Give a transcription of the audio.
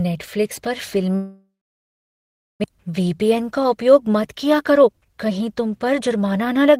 Netflix पर फिल्में VPN. का उपयोग मत किया करो। कहीं तुम पर जुर्माना न लग